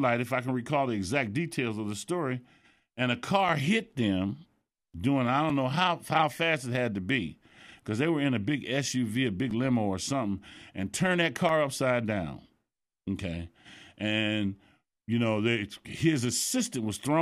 light if i can recall the exact details of the story and a car hit them doing i don't know how, how fast it had to be because they were in a big suv a big limo or something and turned that car upside down okay and you know they, his assistant was thrown